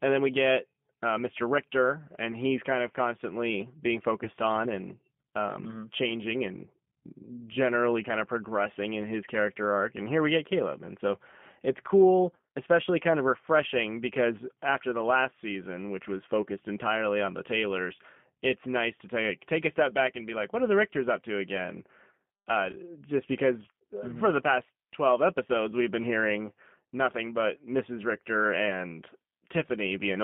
And then we get uh, Mr. Richter, and he's kind of constantly being focused on and um, mm-hmm. changing and generally kind of progressing in his character arc. And here we get Caleb. And so it's cool, especially kind of refreshing because after the last season, which was focused entirely on the Taylors, it's nice to take, take a step back and be like, what are the Richters up to again? Uh, just because uh, mm-hmm. for the past 12 episodes, we've been hearing nothing but Mrs. Richter and Tiffany be